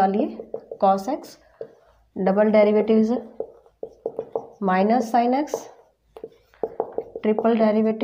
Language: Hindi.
निकालिए cos x double derivative is minus sine x triple derivative